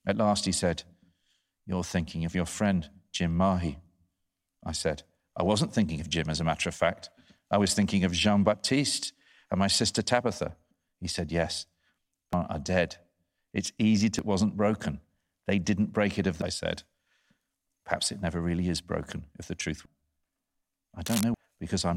At last he said, you're thinking of your friend, Jim Mahy. I said, I wasn't thinking of Jim, as a matter of fact. I was thinking of Jean Baptiste and my sister Tabitha. He said, Yes, Jean are dead. It's easy to it wasn't broken. They didn't break it of I said. Perhaps it never really is broken if the truth I don't know because I'm